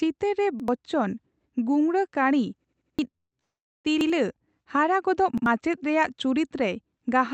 ᱪᱤᱛᱟᱹᱨ ᱨᱮ ᱵᱚᱪᱪᱚᱱ ᱜᱩᱝᱲᱟᱹ ᱠᱟᱸᱲᱤ ᱢᱤᱫ ᱛᱤᱨᱞᱟᱹ ᱦᱟᱨᱟᱜᱚᱫᱚᱜ ᱢᱟᱪᱮᱫ ᱨᱮᱭᱟᱜ ᱪᱩᱨᱤᱛ ᱨᱮᱭ ᱜᱟᱦᱟᱣ